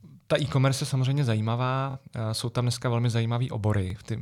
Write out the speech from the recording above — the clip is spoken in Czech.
ta e-commerce je samozřejmě zajímavá, eh, jsou tam dneska velmi zajímavé obory v,